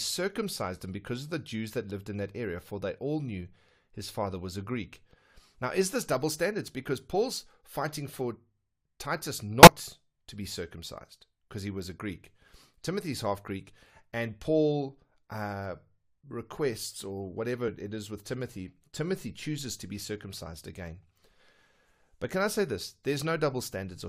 circumcised him because of the Jews that lived in that area, for they all knew his father was a Greek. Now, is this double standards? Because Paul's fighting for Titus not to be circumcised because he was a Greek. Timothy's half Greek, and Paul uh, requests, or whatever it is with Timothy, Timothy chooses to be circumcised again. But can I say this? There's no double standards or